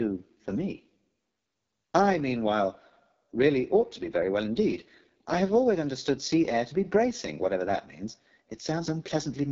you for me. I, meanwhile, really ought to be very well indeed. I have always understood sea air to be bracing, whatever that means it sounds unpleasantly